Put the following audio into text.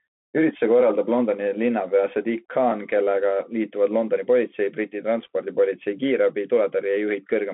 Ürituse korraldab Londoni linnapea Sadiq Khan, kellega liituvad Londoni politsei, Briti transpordipolitsei, kiirabi, tuletõrje juhid, kõrgemad